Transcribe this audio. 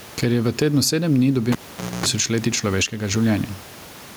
Ker je v tednu sedem dni, dobimo tisočletij človeškega življenja.